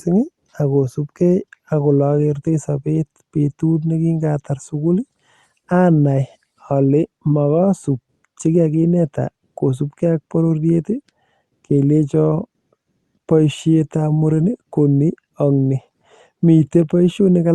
ak kosubge ak Ole akertoi sobet nekingatar sukul anai ale mokoi a sub Che kikakineta kosu ak bororyet kelenjon boisiet ab muren ko ni ak ni miten boisionik